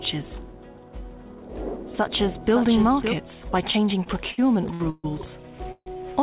approaches, such as building markets by changing procurement rules,